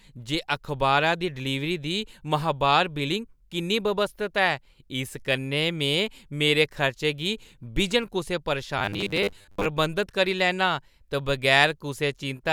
आं जे अखबारा दी डलीवरी दी माह्‌बार बिलिंग किन्नी व्यवस्थत ऐ। इस कन्नै में मेरे खर्चें गी बिजन कुसै परेशानी दे प्रबंधत करी लैन्नां ते बगैर कुसै चिंता